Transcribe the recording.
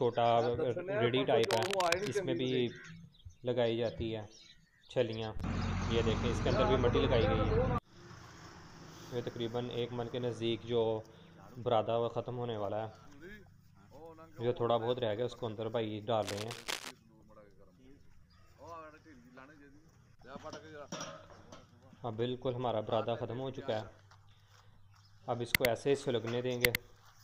چھوٹا ready type ہے اس میں بھی لگائی جاتی ہے چھلیاں یہ دیکھیں اس کے اندر بھی مٹی لگائی گئی ہے یہ تقریباً ایک من کے نزدیک جو برادہ وہ ختم ہونے والا ہے جو تھوڑا بہت رہ گیا اس کو اندر بھائی ڈال رہے ہیں ہاں بالکل ہمارا برادہ ختم ہو چکا ہے اب اس کو ایسے سلگنے دیں گے